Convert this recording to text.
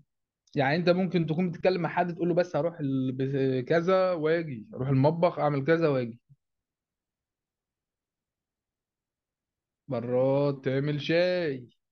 يعني انت ممكن تكون بتتكلم مع حد تقول له بس هروح ال- بز- كذا واجي اروح المطبخ اعمل كذا واجي مرات تعمل شاي